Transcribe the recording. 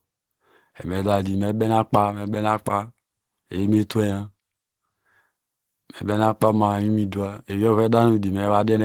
enimedadi mebeneakpa, mebeneakpa ewey metwanya mebene akpa ma- a inwimidwa ewiovu edanu di mero